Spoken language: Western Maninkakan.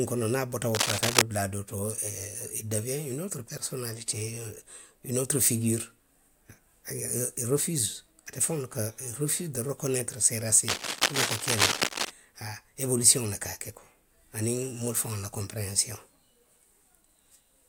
kono, niŋ a bota wo to, taata dulaa doo to. ee ili dowiyeŋ uni ooturu perisonaalitee,, uni ooturu fugiru, ili refusi, ate faŋo, ili refisi de rekoneetiru see rasiini, haa. Ewolisiyoŋo, le ka a ke, aniŋ moolu faŋolu la konpereyansiyoŋo